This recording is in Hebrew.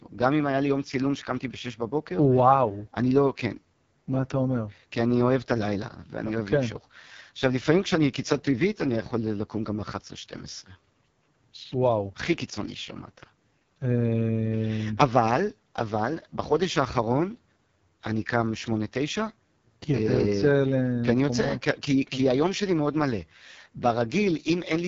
לא. גם אם היה לי יום צילום שקמתי בשש בבוקר, וואו. אני לא, כן. מה אתה אומר? כי אני אוהב את הלילה, ואני אוהב כן. למשוך. עכשיו, לפעמים כשאני קיצה טבעית, אני יכול לקום גם ב-11-12. וואו. הכי קיצוני שמעת. אה... אבל, אבל, בחודש האחרון, אני קם 8-9, כי אתה אה, יוצא ל... כי אני יוצא, כי, היום שלי מאוד מלא. ברגיל, אם אין לי